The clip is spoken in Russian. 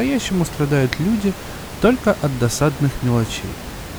по-настоящему страдают люди только от досадных мелочей.